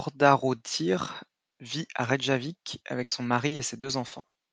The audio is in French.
Sigurðardóttir vit à Reykjavik avec son mari et ses deux enfants.